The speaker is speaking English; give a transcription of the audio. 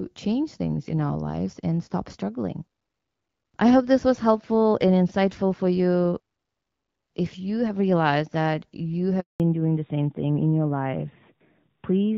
change things in our lives and stop struggling. I hope this was helpful and insightful for you. If you have realized that you have been doing the same thing in your life, please